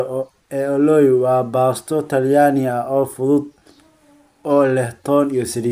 e olio waa baasto talyaani ah oo fudud oo leh toon iyo saliid.